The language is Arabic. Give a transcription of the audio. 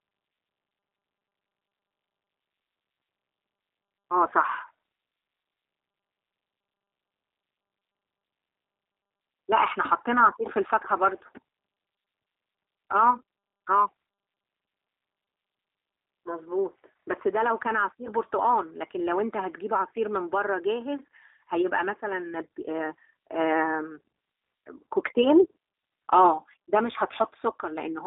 اه صح لا احنا حطينا عصير في الفاكهة برضو اه اه مظبوط بس ده لو كان عصير برتقان لكن لو انت هتجيب عصير من بره جاهز هيبقى مثلا ب- آه، آم، كوكتيل اه ده مش هتحط سكر لان